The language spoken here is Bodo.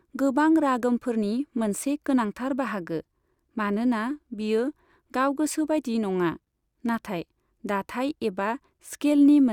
गोबां रागमफोरनि मोनसे गोनांथार बाहागो, मानोना बियो गावगोसो बायदि नङा, नाथाय दाथाय एबा स्खेलनि